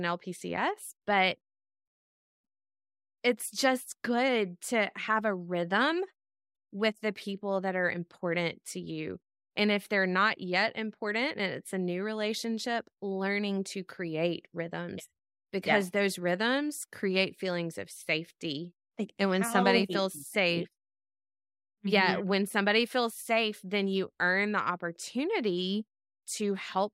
LPCS, but it's just good to have a rhythm with the people that are important to you. And if they're not yet important and it's a new relationship, learning to create rhythms because yeah. those rhythms create feelings of safety. Like, and when somebody feels safe, yeah, mm-hmm. when somebody feels safe, then you earn the opportunity to help